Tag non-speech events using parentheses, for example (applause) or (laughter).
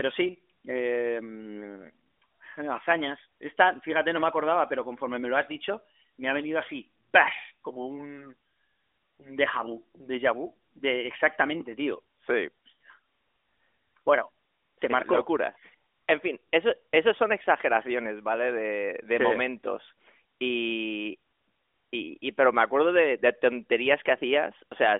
Pero sí. Eh, (laughs) hazañas. Esta, fíjate, no me acordaba, pero conforme me lo has dicho, me ha venido así, ¡bash! Como un, un déjà vu, déjà de exactamente, tío. Sí. Bueno, te marcó. Locuras. En fin, eso, son exageraciones, ¿vale? De, momentos. Y, pero me acuerdo de, tonterías que hacías. O sea,